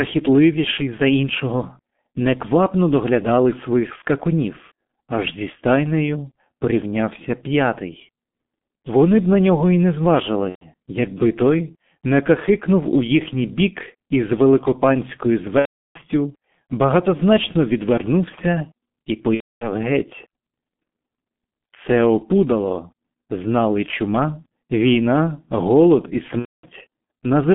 страхітливіший за іншого, неквапно доглядали своїх скакунів, аж зі стайнею порівнявся п'ятий. Вони б на нього і не зважили, якби той не кахикнув у їхній бік із великопанською зверхністю, багатозначно відвернувся і поїхав геть. Це опудало, знали чума, війна, голод і смерть називало